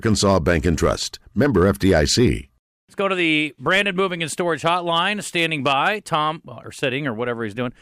Arkansas Bank and Trust. Member FDIC. Let's go to the Brandon Moving and Storage Hotline. Standing by, Tom, or sitting, or whatever he's doing.